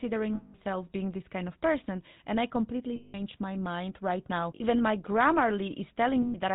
considering myself being this kind of person. And I completely changed my mind right now. Even my Grammarly is telling that